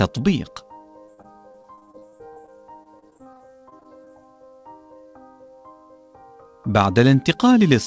تطبيق بعد الانتقال